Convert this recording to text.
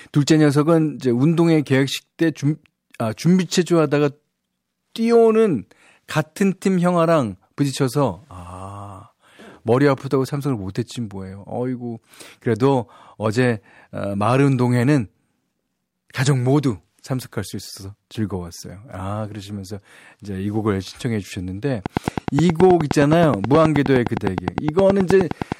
둘째 녀석은 이제 운동회 계획식 때 준, 아, 준비 체조하다가 뛰어오는 같은 팀 형아랑 부딪혀서 아 머리 아프다고 참석을 못했지 뭐예요. 어이구 그래도 어제 어, 마을 운동회는 가족 모두 참석할 수 있어서 즐거웠어요. 아 그러시면서 이제 이 곡을 신청해 주셨는데 이 곡 있잖아요. 무한궤도의 그대에게 이거는 이제